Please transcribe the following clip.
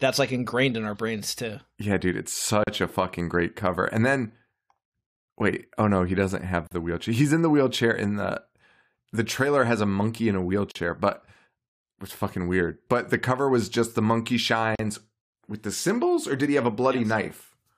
that's like ingrained in our brains too. Yeah, dude, it's such a fucking great cover. And then wait, oh no, he doesn't have the wheelchair. He's in the wheelchair in the the trailer has a monkey in a wheelchair, but it's fucking weird. But the cover was just the monkey shines with the cymbals, or did he have a bloody yes. knife?